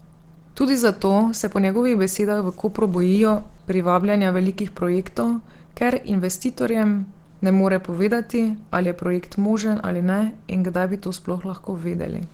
Tudi zato se po njegovih besedah v Kopru bojijo privabljanja velikih projektov, ker investitorjem ne more povedati, ali je projekt možen ali ne in kdaj bi to sploh lahko vedeli.